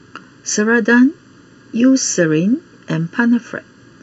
Ceradan Eucerin and Panaflex